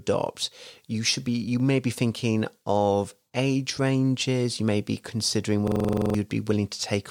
adopt. You should be, you may be thinking of age ranges, you may be considering whether you'd be willing to take